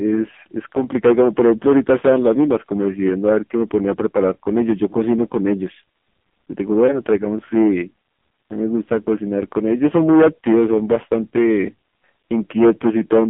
es, es complicado. Como, por ejemplo, ahorita estaban las mismas, como decidiendo a ver qué me ponía a preparar con ellos. Yo cocino con ellos. Yo digo, bueno, traigamos, sí, a mí me gusta cocinar con ellos. Ellos son muy activos, son bastante inquietos y todo,